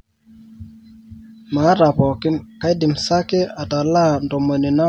maata pooki kaidim sake atalaa ntomoni